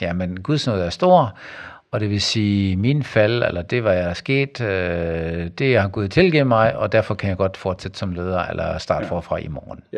Ja, men Guds nåde er stor, og det vil sige, min fald, eller det, hvad jeg er sket, øh, det har Gud tilgivet mig, og derfor kan jeg godt fortsætte som leder, eller starte ja. forfra i morgen. Ja.